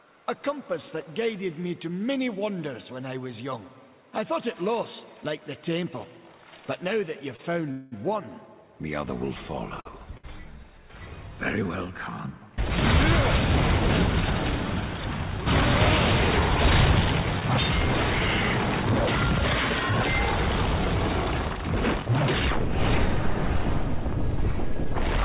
A compass that guided me to many wonders when I was young. I thought it lost, like the temple. But now that you've found one... The other will follow. Very well, Karn.